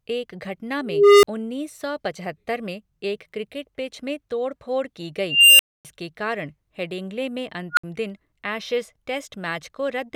एक घटना उन्नीस सौ पचहत्तर में एक क्रिकेट पिच में तोड़ फोड़ की गई, जिसके कारण हेडिंग्ले में अंतिम दिन एशेज टेस्ट मैच को रद्द